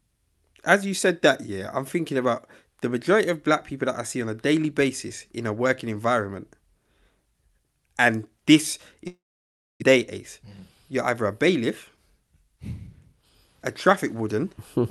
As you said that, yeah, I'm thinking about the majority of black people that I see on a daily basis in a working environment, and this is today, Ace. Mm-hmm. You're either a bailiff, a traffic warden, or